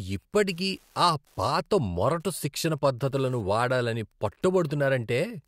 ఇప్పటికీ ఆ పాత, మొరటు శిక్షణ పద్ధతులను వాడాలని పట్టుబడుతున్నారంటే